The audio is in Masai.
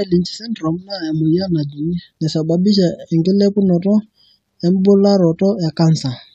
Lynch syndrome naa emoyian najung'I naisababisha enkilepunopto embularoto e cancer.